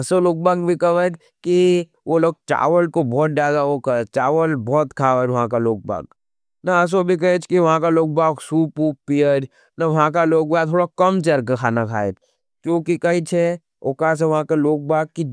असो लौगबाग बी कहेज, की वो लोग चावल को भूत द्यादा हो खेज, चावल बहुत खाओ ज, वहां का लोगबाग। न असो भी कहेज, कि वहां का लोगबाग लोगबाग की